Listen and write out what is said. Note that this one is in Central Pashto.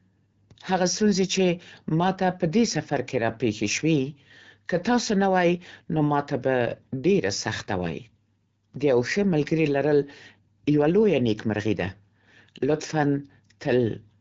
هغه ستونزې چې ما ته په دې سفر کې راپېښې شوې، که تاسو نه وای نو ما ته به ډېره سخته وای. د یو ښه ملګري لرل یوه لویه نېکمرغي ده. لطفا تل